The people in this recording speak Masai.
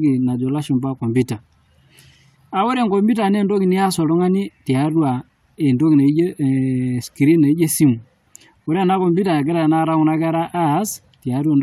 najo ilashumba computer . Aa ore computer naa entoki nias oltungani tiatua entoki naijo ee screen naijo esimu . Ore enacomputer , egira tenakata kuna kera aas tiatua